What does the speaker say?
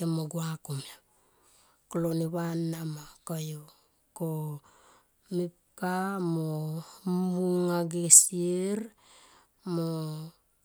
mo gua kom nia lo neva ana ma koyu ko mepka mo mmu nga ge sier mo